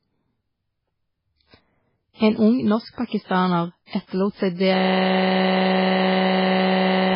En ung norsk-pakistaner etterlot seg DNA